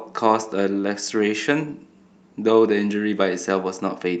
caused a laceration though the injury by itself was not